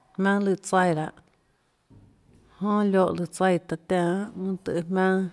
jmaønâ lùã tsaíã lahâ jonà lùã lioè lùã tsaíã taã tiánãan tøhê jmaønâ